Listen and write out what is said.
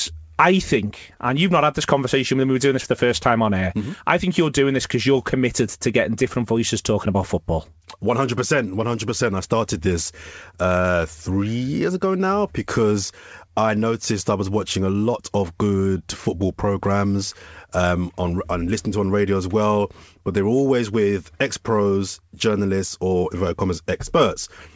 I think, and you've not had this conversation when we were doing this for the first time on air, mm-hmm. I think you're doing this because you're committed to getting different voices talking about football. 100%. 100%. I started this uh, three years ago now because I noticed I was watching a lot of good football programs um, on and listening to on radio as well, but they were always with ex pros, journalists, or inverted commas experts.